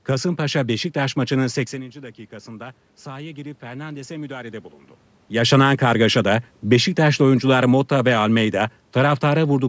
Kasımpaşa Beşiktaş maçının 80. dakikasında sahaya girip Fernandes'e müdahalede bulundu. Yaşanan kargaşada Beşiktaşlı oyuncular Motta ve Almeida taraftara vurdukları